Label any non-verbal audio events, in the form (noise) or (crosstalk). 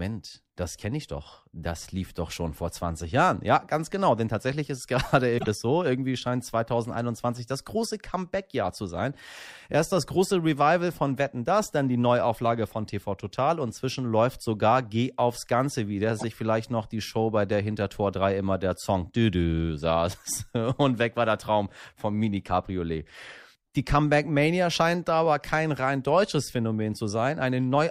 Moment, das kenne ich doch. Das lief doch schon vor 20 Jahren. Ja, ganz genau, denn tatsächlich ist es (laughs) gerade alles so. Irgendwie scheint 2021 das große Comeback-Jahr zu sein. Erst das große Revival von Wetten Das, dann die Neuauflage von TV Total und zwischen läuft sogar Geh aufs Ganze wieder. sich vielleicht noch die Show, bei der hinter Tor 3 immer der Song Düdü saß (laughs) und weg war der Traum vom Mini Cabriolet. Die Comeback Mania scheint aber kein rein deutsches Phänomen zu sein. Eine